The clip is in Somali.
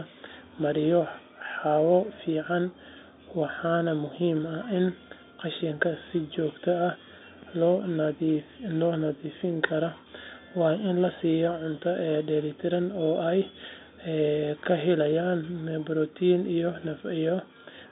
mariyo hawo fiican waxaana muhiim ah in qashinka si joogto ah loo nadiifiyodigaagga waa in la siiyaa cunto dheellitiran oo ay ka helayaan borotiin iyo